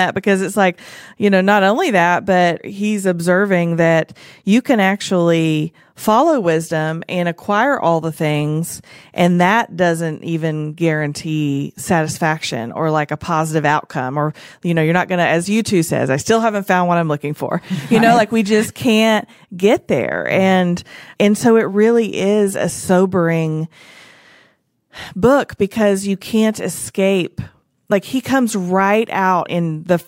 that because it's like, you know, not only that, but he's observing that you can actually follow wisdom and acquire all the things. And that doesn't even guarantee satisfaction or like a positive outcome. Or, you know, you're not going to, as U2 says, I still haven't found what I'm looking for. You know, like we just can't get there. And, and so it really is a sobering book because you can't escape. Like he comes right out in the